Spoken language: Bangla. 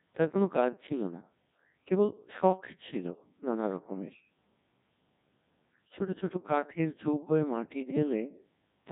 তার কোনো কাজ ছিল না কেবল শখ ছিল নানা রকমের ছোট ছোট কাঠের চৌকোয় মাটি ঢেলে